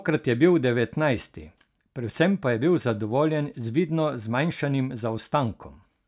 Tokrat je bil devetnajsti, predvsem pa je bil zadovoljen z vidno zmanjšanim zaostankom.